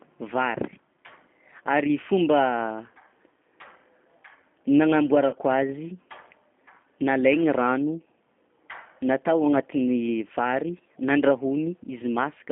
vary, ary fomba nagnamboarako azy nalaigny rano, natao agnatin'ny vary, nandrahogny izy masaka